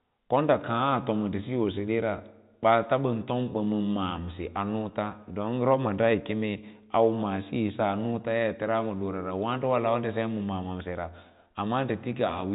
ko sa kaa a tom nda siyo sedara baats ban tom ba ma maamse a nots don robma daa yi keme au maasi yisa nods yay i karaa ma dora waadowe lawa nda semm maa maa msera amma nda li kaag a